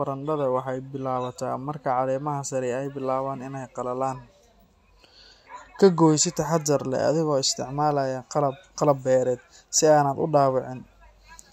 barandhada waxay bilaabataa marka caleemaha sare ay bilaabaan inay qallalaan. Ka gooy si taxaddar leh adigoo isticmaalaya qalab beereed si aanad u dhaawicin